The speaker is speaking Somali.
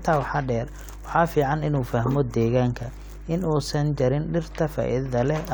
Intaa waxaa dheer, waxaa fiican inuu fahmo deegaanka in uusan jarin dhirta faa’iidada leh